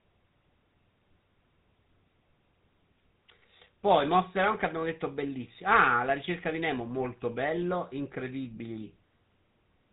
Poi Monster Hunk abbiamo detto bellissimo. Ah, la ricerca di Nemo molto bello, incredibili.